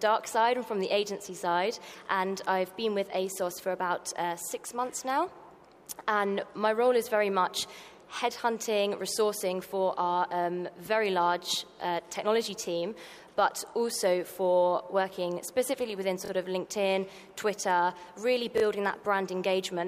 dark side and from the agency side, and I've been with ASOS for about uh, six months now. And my role is very much headhunting, resourcing for our um, very large uh, technology team, but also for working specifically within sort of LinkedIn, Twitter, really building that brand engagement,